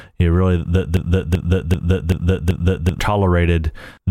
you know, really the the tolerated